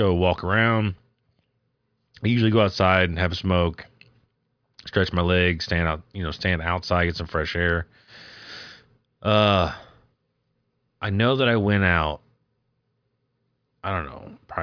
go walk around. I usually go outside and have a smoke, stretch my legs, stand out, you know, stand outside, get some fresh air. Uh, I know that I went out. I don't know, probably